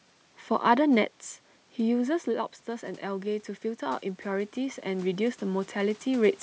for other nets he uses lobsters and algae to filter out impurities and reduce the mortality rates